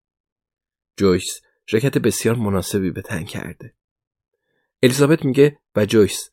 جویس شرکت بسیار مناسبی به تن کرده. الیزابت میگه و جویس